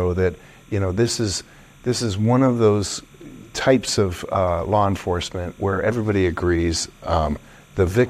that you know this is this is one of those types of uh, law enforcement where everybody agrees um, the